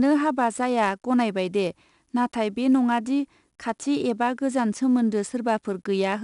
हाबा जाया गनायबायदे नाथाय बे नङादि खाथि एबा गोजान सोमोन्दो सोरबाफोर गैया